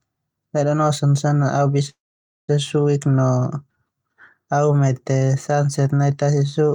ledonoson so na au nisa suik oe no mete ledotenak nai tasi